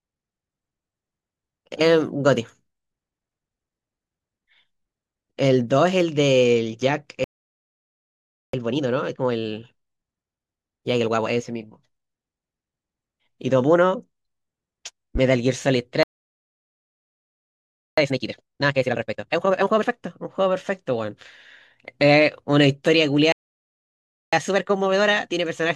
Em, Gotti. El 2 es el del Jack el bonito, ¿no? Es como el Jack el guapo, es ese mismo. Y top uno Metal Gear Solid 3 Snake Eater. Nada más que decir al respecto. Es un juego, es un juego perfecto, un juego perfecto, weón. Es una historia culiada súper conmovedora, tiene personajes